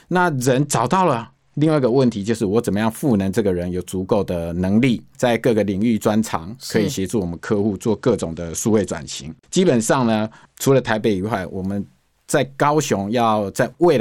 那人找到了。另外一个问题就是我怎么样赋能这个人，有足够的能力在各个领域专长，可以协助我们客户做各种的数位转型。基本上呢，除了台北以外，我们在高雄要在未